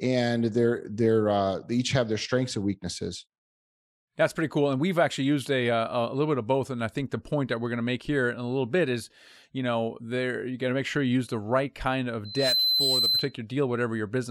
and they're they're uh, they each have their strengths and weaknesses that's pretty cool. And we've actually used uh, a, a little bit of both. And I think the point that we're going to make here in a little bit is, you know, there you got to make sure you use the right kind of debt for the particular deal, whatever your business